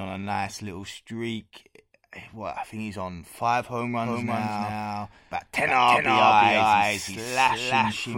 on a nice little streak. What I think he's on five home runs now about 10 RBIs. He's slashing through